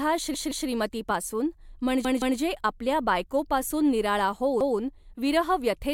श्रीमतीपासून म्हणजे आपल्या बायकोपासून निराळा होऊन विरहव्यथेने